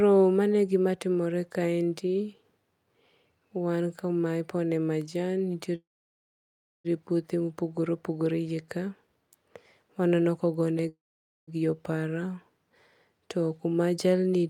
mano e gi ma timore ka endi wan kuma ipone majan nitiere puothe ma opogore opogore iye ka aneno ka ogone gi opara to ku ma paro ni